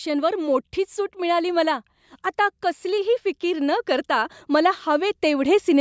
मोठीच सूट मिळाली मला. आता कसलीही फिकीर न करता मला हवे तेवढे सिनेमे